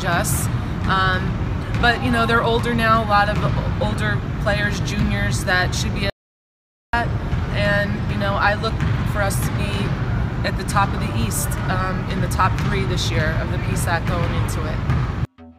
us. Um, but you know they're older now. A lot of older players, juniors, that should be that. And you know, I look for us to be at the top of the East um, in the top three this year of the PSAC going into